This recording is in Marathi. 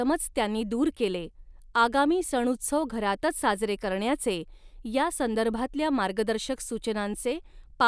त्यांनी दूर केले, आगामी सणउत्सव घरातच साजरे करण्याचे, यासंदर्भातल्या मार्गदर्शक सूचनांचे